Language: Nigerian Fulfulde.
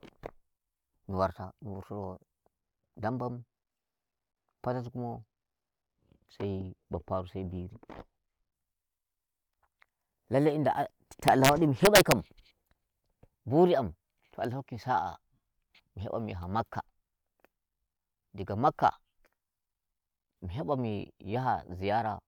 mi warta mi wurtoro dambam falaskumo. sai bappawu sai biyu lallai in da to Allah wadin mi heɓikam, buri am to Allah hokke sa'a mi heɓa mi yaha makka, daga makka mi heɓa mi yaha ziyara